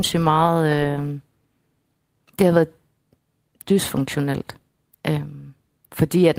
meget... Øh, det har været dysfunktionelt. Øhm, fordi at